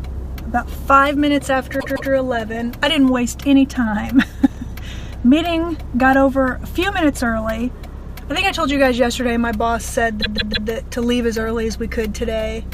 about five minutes after 11. I didn't waste any time. Meeting got over a few minutes early. I think I told you guys yesterday my boss said that to leave as early as we could today